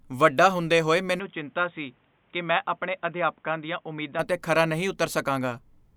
ਵੱਡਾ ਹੁੰਦੇ ਹੋਏ, ਮੈਨੂੰ ਚਿੰਤਾ ਸੀ ਕਿ ਮੈਂ ਆਪਣੇ ਅਧਿਆਪਕਾਂ ਦੀਆਂ ਉਮੀਦਾਂ 'ਤੇ ਖਰਾ ਨਹੀਂ ਉੱਤਰ ਸਕਾਂਗਾ।